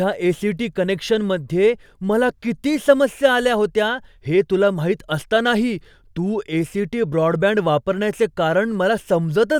ACT. कनेक्शनमध्ये मला किती समस्या आल्या होत्या हे तुला माहीत असतानाही तू ए.सी.टी. ब्रॉडबँड वापरण्याचे कारण मला समजतच